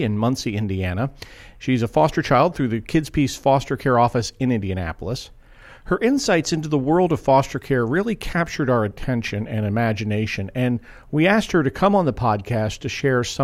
in Muncie, Indiana. She's a foster child through the Kids Peace Foster Care Office in Indianapolis. Her insights into the world of foster care really captured our attention and imagination, and we asked her to come on the podcast to share some